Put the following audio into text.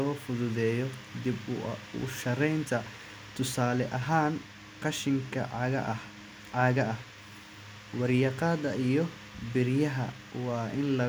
loo fududeeyo dib-u-warshadaynta. Tusaale ahaan, qashinka caagga ah, warqadda, iyo biraha waa in laga